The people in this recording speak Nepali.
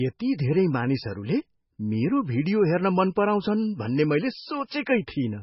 यति धेरै मानिसहरूले मेरो भिडियो हेर्न मन पराउँछन् भन्ने मैले सोचेकै थिइनँ!